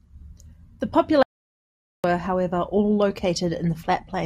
The population were, however, all located in the flat